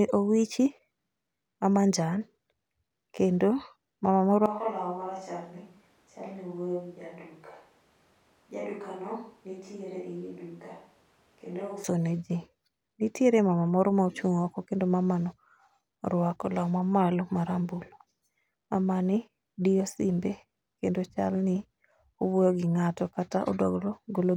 owichi ma manjan, kendo mama morwako law maracharni chal ni wuoyo gi jaduka. Jadukano nitiere ei duka kendo uso ne ji. Nitiere mama moro mochung' oko kendo mamano orwako law mamalo marambulu. Mamani diyo simbe kendo chal ni owuoyo gi ng'ato kata odwo golo ,golo